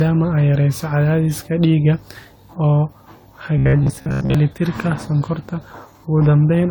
maadaama ay yareyso cadaadiska dhiigga oo hagaajisa dheelitirka sonkorta. Ugu dambeyn,